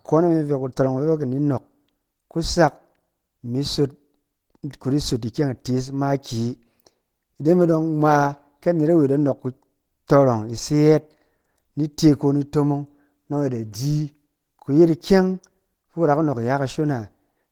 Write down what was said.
Akone fi in fɛ kutɔrɔng e yɔng fɛ ba kin di nɔɔk, ku sak imi sot, kusot ikyɛng itees makiyi. Ide me dɔng ngma kɛ anet-awe da nɔɔk kutɔrɔng, i se yet ni te iko in tomong, nɔng i da di, ku yet ikyɛng fi i da ka nɔɔk iya kashon a?